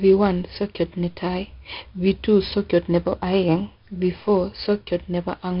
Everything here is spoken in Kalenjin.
V1- Sokyot-netai, V2-sokyot nebo aeng, V4- sokyot nebo